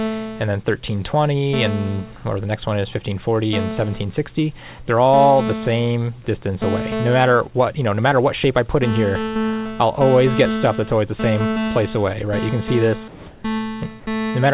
and then 1320, and whatever the next one is, 1540 and 1760. They're all the same distance away. No matter what, you know, no matter what shape I put in here, I'll always get stuff that's always the same place away, right? You can see this, no matter